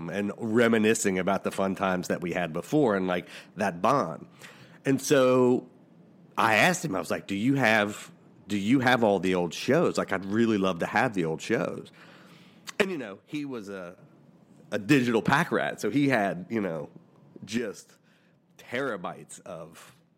and reminiscing about the fun times that we had before and like that bond. And so I asked him, I was like, do you have, do you have all the old shows? Like, I'd really love to have the old shows. And you know, he was a a digital pack rat, so he had you know just terabytes of